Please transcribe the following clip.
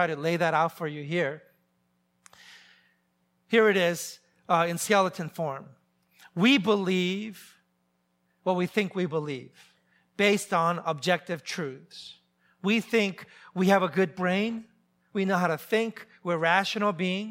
try to lay that out for you here. Here it is uh, in skeleton form. We believe what we think we believe based on objective truths. We think we have a good brain, we know how to think, we're rational beings,